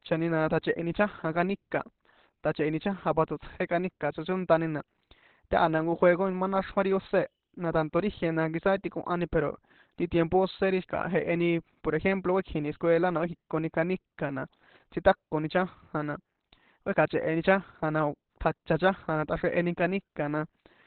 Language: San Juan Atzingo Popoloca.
tjachani na tjache̱he̱ni chajan kaníka̱ tjache̱heni chajan pa tsoṭsjé kaníka tsochóntani na taha na jnko juego má náxrjón ri ósé e na tanto ri ijie na quizá tꞌikohani pero ti tiempo ósé ri xi̱kaha ri jeheni por ejemplo kuékjini escuela na kuékji̱koni kaníka̱ na tsitákoni chájan na kuékja̱che̱heni chajan na o̱ tjacha chájan na tꞌaxrjeheni kaníka̱ na